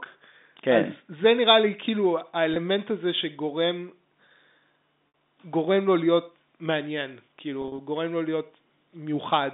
כן. אז זה נראה לי כאילו האלמנט הזה שגורם גורם לו להיות מעניין, כאילו, גורם לו להיות מיוחד